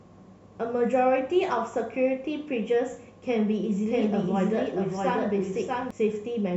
a majority of security breaches can be easily avoided with some basic safety